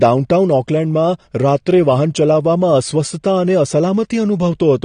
Downtown ઓકલેન્ડમાં રાત્રે વાહન ચલાવવામાં અસ્વસ્થતા અને અસલામતી અનુભવતો હતો.